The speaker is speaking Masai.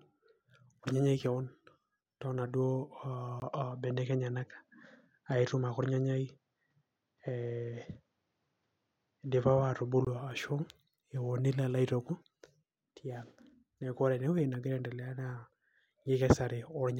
ornyanyai kewon tonaduo o o benek enyenak ,naitum ake ornyanyai ee idipa ake atubulu ashu eo nilo alo aituku yeah neaku ore enagira aendelea naa enkikesare